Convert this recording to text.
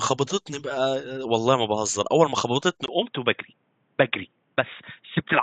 خبطتني بقى والله ما بهزر اول ما خبطتني قمت وبجري بجري بس سبت